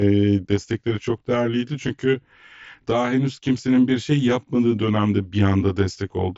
destekleri çok değerliydi çünkü daha henüz kimsenin bir şey yapmadığı dönemde bir anda destek